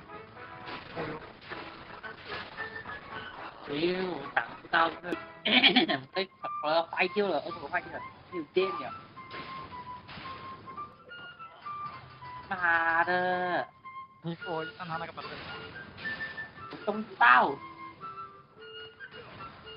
Yêu, tặng của tao Cái thật là phai chiêu rồi, ông có phai chiêu rồi Nhiều tên nhỉ Bà đơ 2個を tông tao.